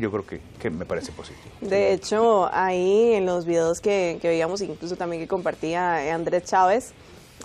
yo creo que, me parece positivo. De hecho, ahí en los videos que, veíamos, incluso también que compartía Andrés Chávez,